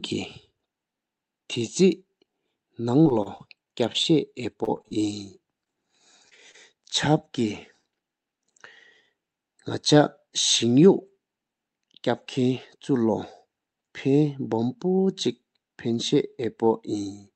ཆག་པ་གི་ནག་ཆ་བཞིན་པ་གང་ཞེས་དཔེ་གི་ཤ་མང་པོ་ཐོག་ལ་མེད།